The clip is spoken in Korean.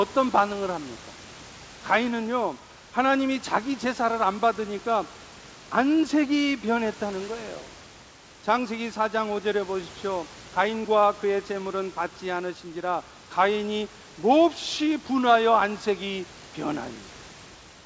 어떤 반응을 합니까? 가인은요 하나님이 자기 제사를 안 받으니까 안색이 변했다는 거예요. 장세기 4장 5절에 보십시오. 가인과 그의 재물은 받지 않으신지라 가인이 몹시 분하여 안색이 변하니.